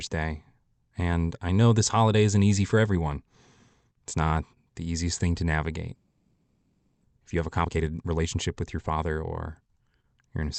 Day. And I know this holiday isn't easy for everyone. It's not the easiest thing to navigate. If you have a complicated relationship with your father or you're in a